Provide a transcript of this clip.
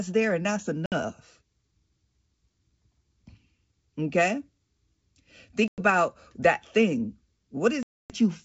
there and that's enough. Okay? Think about that thing what is that you